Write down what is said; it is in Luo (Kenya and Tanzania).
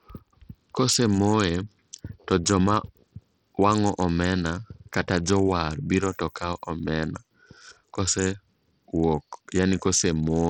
Kose moye, to joma wang'o omena kata jo war biro to kawo omena kose kuok yaani kose